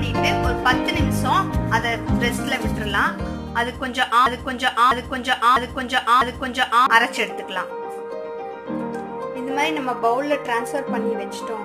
பண்ணிட்டு ஒரு பத்து நிமிஷம் அதை ரெஸ்டில் விட்டுடலாம் அது கொஞ்சம் அரைச்சி எடுத்துக்கலாம் இந்த மாதிரி நம்ம பவுலில் ட்ரான்ஸ்ஃபர் பண்ணி வச்சிட்டோம்னா